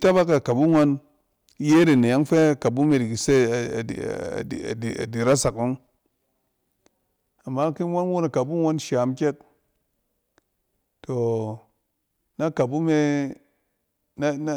tabak akabu ngɔn, iye iren e ɔng fɛ akabu me diki sɛ adi rasak ɔng. Ama ki ngɔn won akabu ngɔn sham kyɛk, tɔ, na kabu me, na-nɛ